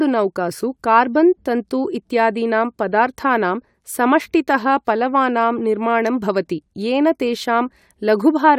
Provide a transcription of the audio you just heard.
नौकासु carbon तन्तु इत्यादीनां पदार्थानां समष्टितः पलवानां निर्माणं भवति येन तेषां लघुभारः